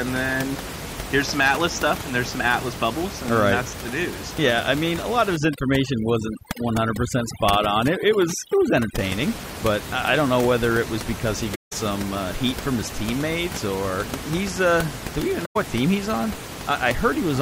then here's some Atlas stuff, and there's some Atlas bubbles, and right. that's the news. But, yeah, I mean, a lot of his information wasn't 100% spot on. It, it was it was entertaining. But I don't know whether it was because he some uh, heat from his teammates or he's. Uh, do we even what team he's on? I, I heard he was uh,